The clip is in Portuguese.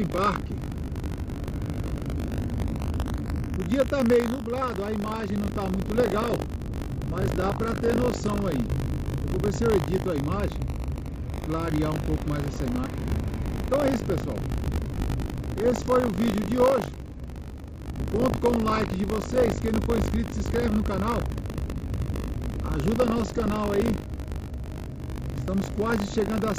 parque. O dia tá meio nublado, a imagem não tá muito legal, mas dá para ter noção aí. Eu vou ver se eu edito a imagem, clarear um pouco mais essa imagem. Então é isso, pessoal. Esse foi o vídeo de hoje. Conto com o like de vocês. Quem não for inscrito, se inscreve no canal. Ajuda nosso canal aí. Estamos quase chegando a